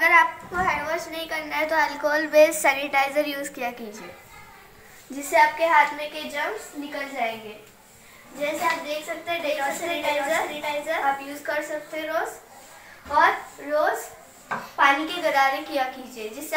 अगर आपको hand wash नहीं करना है तो अल्कोहल बेस्ड सैनिटाइज़र यूज़ किया कीजिए जिससे आपके हाथ में के जर्म्स निकल जाएंगे क्लेंजर आप यूज़ कर सकते हैं रोज़ और रोज़ पानी के गरारे किया कीजिए जिससे